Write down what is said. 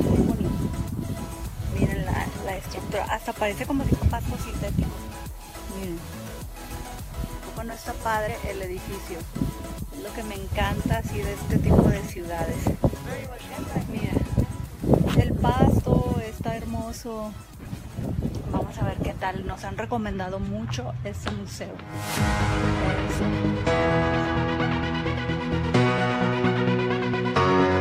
estructura. Hasta parece como si fuera pasto sintético. Miren. no está padre el edificio. Es lo que me encanta así de este tipo de ciudades. El pasto está hermoso. Vamos a ver qué tal. Nos han recomendado mucho este museo.